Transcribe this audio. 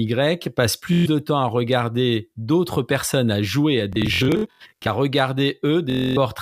Y passent plus de temps à regarder d'autres personnes à jouer à des jeux qu'à regarder eux des sports